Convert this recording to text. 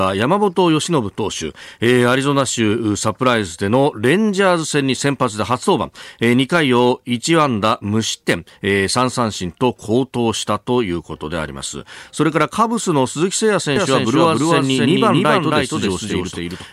た山本義信投手、えー、アリゾナ州サプライズでのレンジャーズ戦に先発で初登板、えー、2回を1安打無失点、えー、3三振と好投したということであります。それからカブスの鈴木誠也選手はブルワーズ戦に2番ライトで出場している